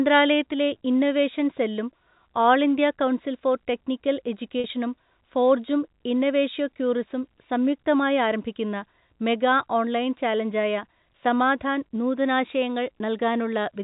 മന്ത്രാലയത്തിലെ ഇന്നവേഷന്‍ സെല്ലും all‍ India council‍ for‍ technical‍ എജ്യുക്കേഷനും ഫോർജും ഇന്നവേഷ്യോക്യുറിസും സംയുക്തമായി ആരംഭിക്കുന്ന മെഗാ ഓൺലൈന്‍ ചാലഞ്ചായ സമാധാന്‍ നൂതനാശയങ്ങള്‍ നൽകാനുള്ള